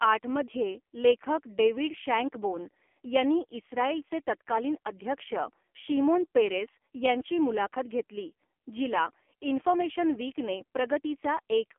आठ मध्ये लेखक डेव्हिड शँकबोन यांनी इस्रायलचे तत्कालीन अध्यक्ष शिमोन पेरेस यांची मुलाखत घेतली, जिला इन्फर्मेशन वीकने प्रगतीचा एक